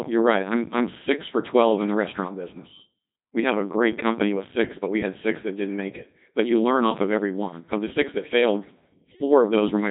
you're right. I'm, I'm six for 12 in the restaurant business. We have a great company with six, but we had six that didn't make it. But you learn off of every one. Of the six that failed, four of those were my